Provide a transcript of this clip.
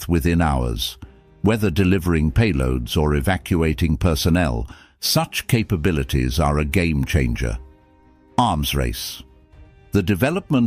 within hours. Whether delivering payloads or evacuating personnel, such capabilities are a game-changer. Arms race. The development